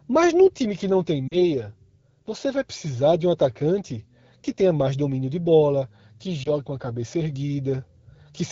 Mas num time que não tem meia, você vai precisar de um atacante que tenha mais domínio de bola, que jogue com a cabeça erguida, que